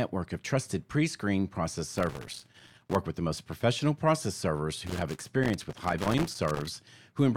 network of trusted pre screened process servers. Work with the most professional process servers who have experience with high-volume serves, who